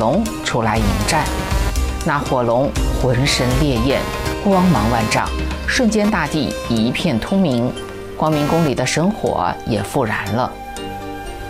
龙出来迎战，那火龙浑身烈焰，光芒万丈，瞬间大地一片通明，光明宫里的神火也复燃了。